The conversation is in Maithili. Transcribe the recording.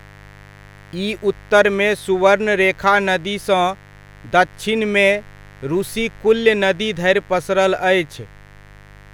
ई उत्तरमे सुवर्णरेखा नदीसँ दच्छिनमे रुशिकुल्य नदी धरि पसरल अछि।